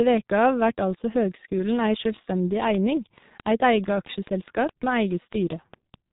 veke av vert altså høgskulen ei sjølvstendig eining, eit eige aksjeselskap med eige styre.